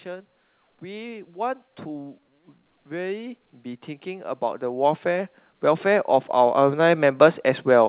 we want to really be thinking about the welfare welfare of our alumni members as well